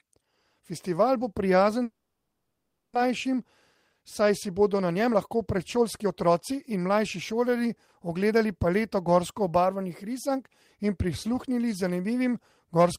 Festival bo prijazen najmlajšim, saj si bodo na njem lahko predšolski otroci in mlajši šolarji ogledali paleto gorsko obarvanih risank in prisluhnili zanimivim gorskim